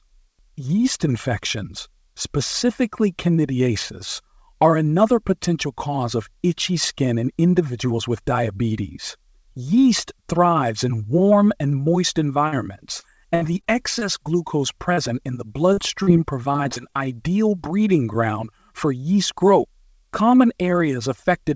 Yeast infections, specifically candidiasis, are another potential cause of itchy skin in individuals with diabetes. Yeast thrives in warm and moist environments, and the excess glucose present in the bloodstream provides an ideal breeding ground for yeast growth Common areas affected